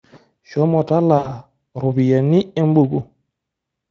Shomo talaa ropiyani Embuku.